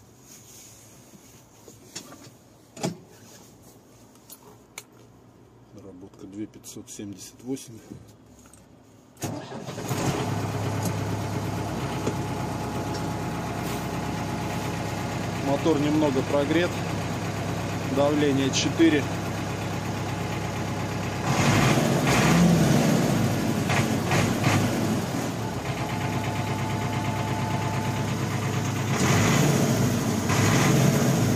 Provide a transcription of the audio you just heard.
Доработка 2578. Мотор немного прогрет. Давление 4.